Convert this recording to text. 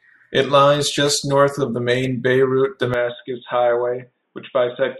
It lies just north of the main Beirut-Damascus highway, which bisects